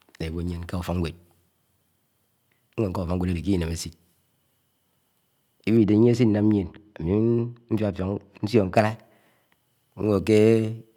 ṉńá éw̄o̱ ýiéṉ ká úfo̱kṉẁed. m̱m̱eká úfọkṉẃed, ádé ké Inémechit, iwide. iyiehe se Inam mien ami nfifiok nsio̱. nkala, nwo ḵe